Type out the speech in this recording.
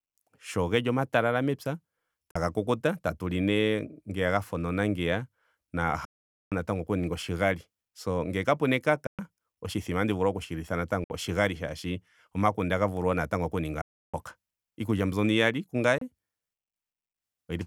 sho geli omatalala mepya. taga kukuta tatu li nee ngeya gafa onona ngeya no ohaga wo oku ninga oshigali. So ngele kapena ekaka oshithima otandi vulu natango okushi litha oshigali shaashi omakunde ohaga vulu wo natango oku ninga omuhoka. iikulya mbyono iyalai kungame oyili